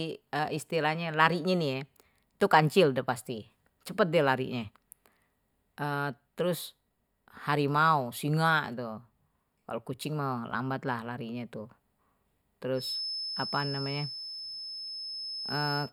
istilahnye, lari ini ya itu kancil udah pasti cepat dia larinya terus harimau singa tuh, kalau kucing mah lambatlah